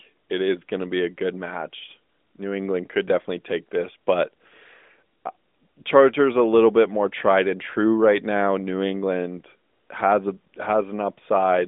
it is going to be a good match. New England could definitely take this, but uh, Chargers a little bit more tried and true right now. New England has a has an upside.